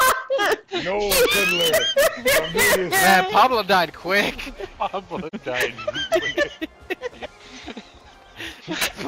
no fiddler. Man, Pablo died quick. Pablo died quick.